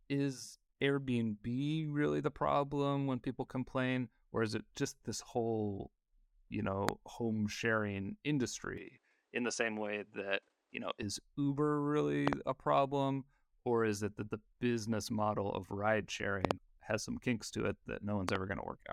is Airbnb really the problem when people complain, or is it just this whole, you know, home sharing industry in the same way that you know, is Uber really a problem? Or is it that the business model of ride sharing has some kinks to it that no one's ever going to work